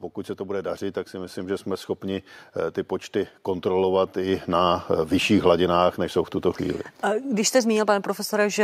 pokud se to bude dařit, tak si myslím, že jsme schopni ty počty kontrolovat i na vyšších hladinách, než jsou v tuto chvíli. Když jste zmínil, pane profesore,